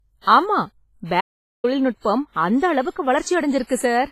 ஆமா, தொழில்நுட்பம் அந்த அளவுக்கு வளர்ச்சி அடஞ்சிருக்கு சார்